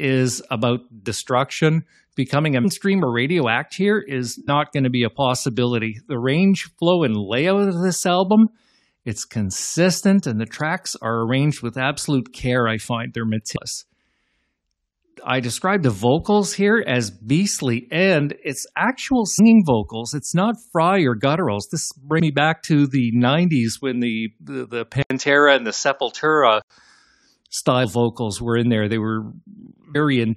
is about destruction, becoming a mainstream or radio act here is not going to be a possibility. The range, flow, and layout of this album, it's consistent, and the tracks are arranged with absolute care, I find. They're meticulous. I describe the vocals here as beastly, and it's actual singing vocals. It's not fry or gutturals. This brings me back to the 90s when the, the, the Pantera and the Sepultura style vocals were in there. They were very